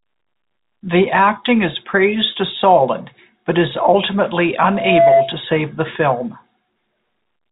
The acting is praised as solid, but is ultimately unable to save the film.